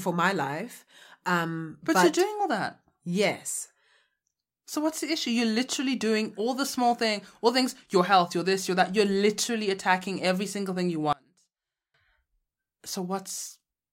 for my life. Um, but, but you're doing all that. Yes. So what's the issue? You're literally doing all the small thing, all things, your health, your this, your that. You're literally attacking every single thing you want. So what's?